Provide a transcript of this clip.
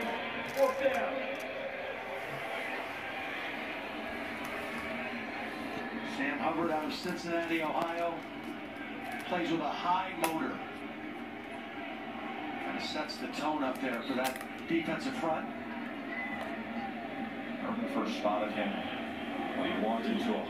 fourth down. Sam Hubbard out of Cincinnati, Ohio plays with a high motor. Kind of sets the tone up there for that defensive front. Urban first spotted him when he walked into a